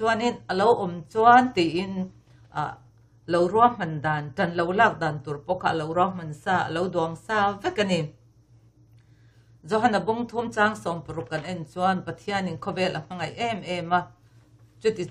chuan in alo om chuan ti in ah, lo ro man dan tan lo lak dan tur poka lo ro man sa lo duang sa veka ni johana bong thum chang som purukan en chuan pathian in khovela hmangai em em a จุดที่